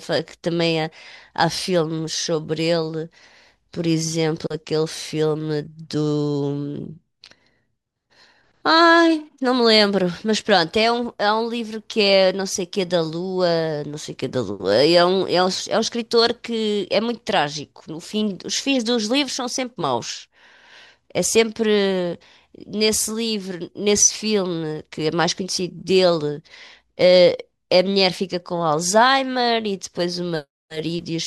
fa- que também há, há filmes sobre ele. Por exemplo, aquele filme do. Ai, não me lembro. Mas pronto, é um, é um livro que é não sei o que da Lua, não sei o que da Lua. e É um, é um, é um escritor que é muito trágico. No fim, os fins dos livros são sempre maus. É sempre nesse livro, nesse filme que é mais conhecido dele eh, a mulher fica com Alzheimer e depois o marido e os